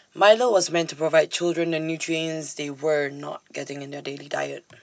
milo was meant to provide children the nutrients they were not getting in their daily diet